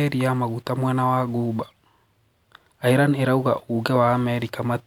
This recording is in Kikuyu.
meri ya maguta mwena wa Ghuba: Iran irauga uuge wa Amerika matire